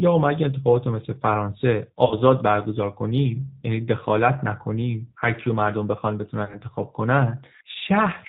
آقا ما اگه انتخابات مثل فرانسه آزاد برگزار کنیم یعنی دخالت نکنیم هر کیو مردم بخوان بتونن انتخاب کنن شهر